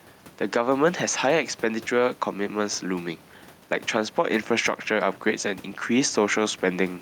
the government has higher expenditure commitments looming like transport infrastructure upgrades and increased social spending